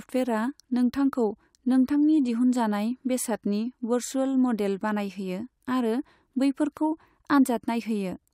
सफ्टवेरआ नोंथांखौ नोंथांनि दिहुनजानाय बेसादनि वर्चुअल मडेल बानायहोयो आरो बैफोरखौ आनजाद नायहोयो